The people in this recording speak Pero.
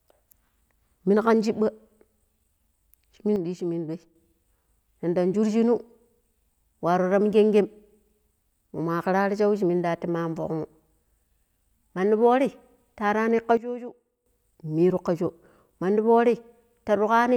muni kan shiɓa shi muni ɗiiji ɗuai nida shur shunnu warr tamgengem munwa karu arsha shi munda ti man fuk mu mandi fori ta arani ka show shu miru ka show mandi fori ta rugani